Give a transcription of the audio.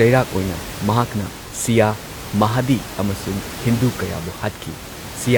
ꯆꯩꯔꯥꯛ ꯑꯣꯏꯅ, ꯃꯍꯥꯛꯅ ꯁꯤꯌꯥ, ꯃꯥꯍꯗꯤ ꯑꯃꯁꯨꯡ ꯍꯤꯟꯗꯨ ꯀꯌꯥꯕꯨ ꯍꯥꯠꯈꯤ